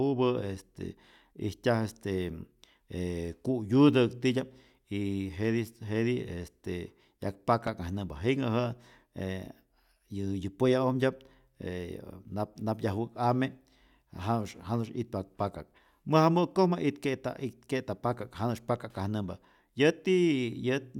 este ijtyaj este e ku'yu'täk titya'p, y jetij jetij este 'yak paka'kajnämpa, jinhä jä'a e yä yä poya'ojmtya'p e ä nap nap yaju'k ame janu'sy janu'sy itpa paka'k, mäja mu'kojmä itke'ta itke'ta paka'k janu'sy paka'kajnämpa, yäti yät